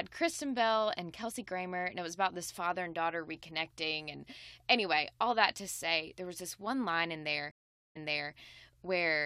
Kristen Bell and Kelsey Grammer, and it was about this father and daughter reconnecting. And anyway, all that to say, there was this one line in there where